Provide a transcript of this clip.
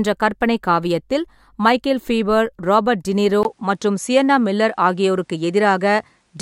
என்ற கற்பனை காவியத்தில் மைக்கேல் பீஃபர், ராபர்ட் டினிரோ மற்றும் சியன்னா மில்லர் ஆகியோருக்கு எதிராக